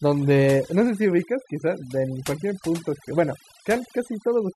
donde, no sé si ubicas, quizá, de en cualquier punto que, bueno, cal- casi todos los